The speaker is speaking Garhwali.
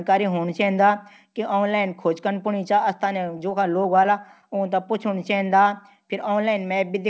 जानकारी हूणी चैदा। आनलाइन खोच कनी चैंदा जू वखा लोग हुवाला ऊ थै पुछण चैदा। आनलाइन मैप भी